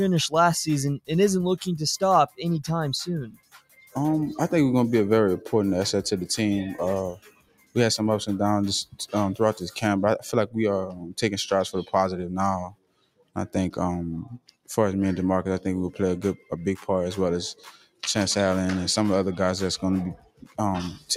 finish last season and isn't looking to stop anytime soon. Um, I think we're going to be a very important asset to the team. Uh, we had some ups and downs this, um, throughout this camp, but I feel like we are um, taking strides for the positive now. I think um, as far as me and Demarcus, I think we will play a good, a big part as well as Chance Allen and some of the other guys that's going to be um,